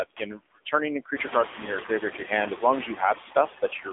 again, returning a creature card from your graveyard to your hand, as long as you have stuff that you're